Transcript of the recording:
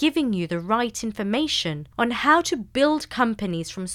giving you the right information on how to build companies from